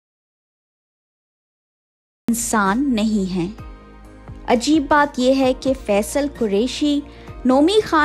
इंसान नहीं हैं अजीब बात यह है कि फैसल कुरैशी नोमी खान